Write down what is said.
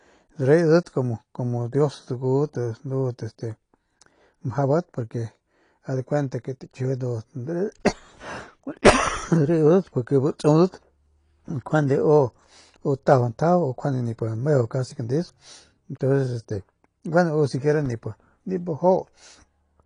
Nip lauibat jiibat ru rapiayat dareudat como dios dagudat ndat mjabat pa ke a de kuenta ndu takji ndu dare dareudat purke bu tsudat njuande u tajau ntjajau u njuande nip meju casi kandeus ntunces este gueno u siquiera nip ajuau